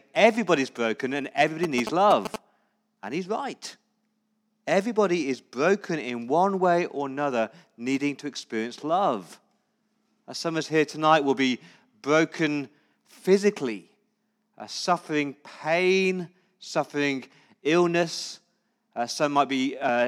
everybody's broken and everybody needs love. And he's right. Everybody is broken in one way or another, needing to experience love. As some of us here tonight will be broken physically, uh, suffering pain, suffering illness. Uh, some might be uh,